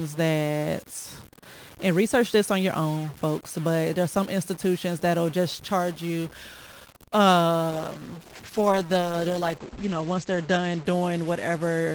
that, and research this on your own, folks, but there are some institutions that'll just charge you um, for the, they're like, you know, once they're done doing whatever